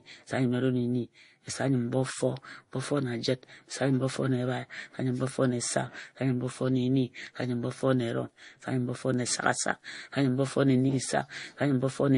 esam-njim-eron eni, esam-njim-bofo. Esam-bofo na jit, esam-njim-bofo na ebhae, esam-njim bofo-na-esa, esam-njim-bofo na eni, esam-njim-eku, esam-njm eku na jit, esam-njim-eku na ebhae, esam-njim-eku na esa,